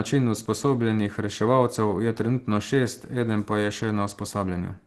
način usposobljenih reševalcev je trenutno šest, eden pa je še na usposabljanju.